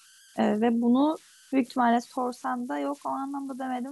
Ee, ve bunu büyük ihtimalle sorsan da yok o anlamda demedim